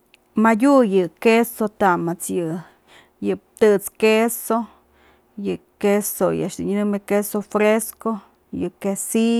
Madyu yë queso, tamës yë tët's queso, yë queso yë a'ax dun nyënëmbyë queso fresco, quesillo,